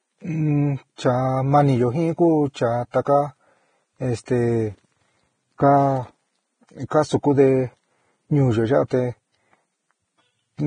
cha maniyo jɨn ku chá taka este kaa ka sukude ñuúyo ya'a te